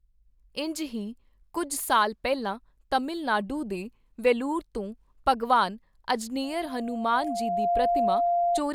ਇੰਝ ਹੀ ਕੁੱਝ ਸਾਲ ਪਹਿਲਾਂ ਤਮਿਲ ਨਾਡੂ ਦੇ ਵੈਲੂਰ ਤੋਂ ਭਗਵਾਨ ਅਜਨੇੱਯਰ, ਹਨੂੰਮਾਨ ਜੀ ਦੀ ਪ੍ਰਤਿਮਾ ਚੋਰੀ